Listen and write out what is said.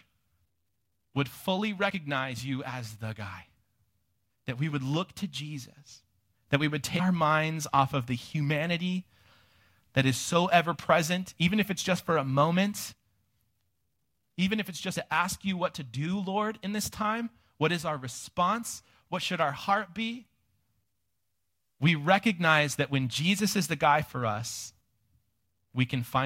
would fully recognize you as the guy, that we would look to Jesus, that we would take our minds off of the humanity that is so ever present, even if it's just for a moment, even if it's just to ask you what to do, Lord, in this time. What is our response? What should our heart be? We recognize that when Jesus is the guy for us, we can finally